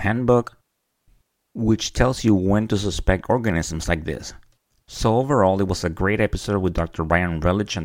handbook, which tells you when to suspect organisms like this. So overall, it was a great episode with Dr. Brian Relich and